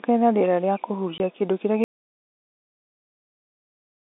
kwongerera rĩera rĩa kũhuhia, kĩndũ kĩrĩa